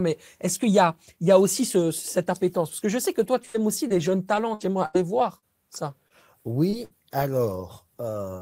mais est-ce qu'il y a, il y a aussi cette appétence Parce que je sais que toi, tu aimes aussi les jeunes talents. Tu aimes aller voir ça. Oui, alors, euh,